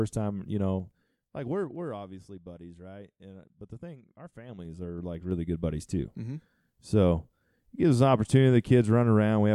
time, you know, like we're we're obviously buddies, right? And but the thing, our families are like really good buddies too. Mm-hmm. So gives us an opportunity. The kids run around. We